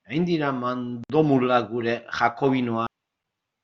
Hain dira mandomulak gure jakobinoak?